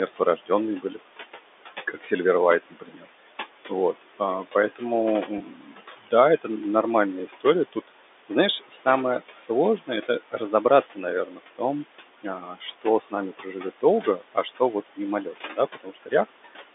мертворожденные были, как Silverlight, например. Вот. А, поэтому, да, это нормальная история. Тут, знаешь, самое сложное — это разобраться, наверное, в том, а, что с нами проживет долго, а что вот мимолетно, да, потому что React,